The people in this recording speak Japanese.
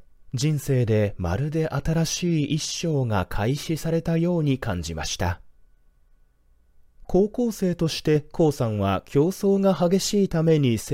人生でまるで新しい一生が開始されたように感じました。高校生として江さんは競争が激しいために精